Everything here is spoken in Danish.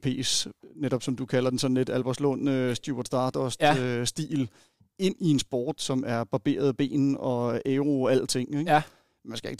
AP's, netop som du kalder den, sådan lidt Albertslund, øh, Stuart Stardust-stil, ja. Øh, ind i en sport, som er barberet ben og aero og alting. Ikke? Ja. Man skal ikke